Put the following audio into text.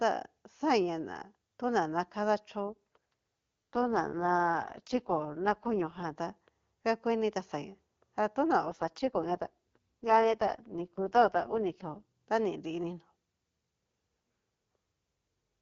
ta xañá na toná na kadachó, to nana chiko na konio jan ta kue kueni ta xañá ta no ná ocha xhiko ña tá liani ta ni kutaó ta ngu ni keo ta ni nrini nó'o.